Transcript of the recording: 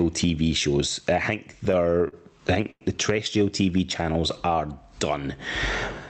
TV shows. I think they're I think the terrestrial TV channels are done.